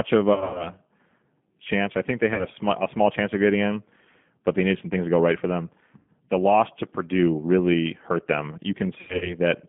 of a chance. I think they had sm- a small chance of getting in, but they needed some things to go right for them. The loss to Purdue really hurt them. You can say that